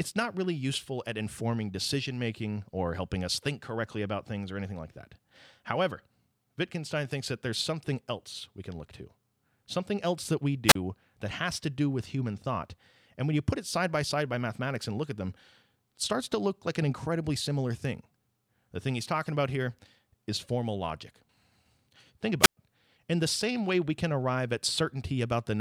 not really useful at informing decision making or helping us think correctly about things or anything like that. However, Wittgenstein thinks that there's something else we can look to, something else that we do that has to do with human thought. And when you put it side by side by mathematics and look at them, starts to look like an incredibly similar thing. The thing he's talking about here is formal logic. Think about it. In the same way we can arrive at certainty about the